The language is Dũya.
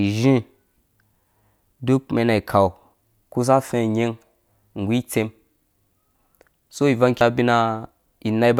izhi duk mɛnna kau kusa fɛ̃nyin nggu itsɛm soo ivang ki bina inai ba